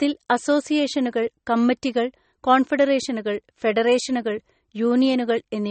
അതിൽ അസോസിയേഷനുകൾ, കമ്മിറ്റികൾ, കോൺഫെഡറേഷനുകൾ, ഫെഡറേഷനുകൾ, യൂണിയനുകൾ എന്നിവ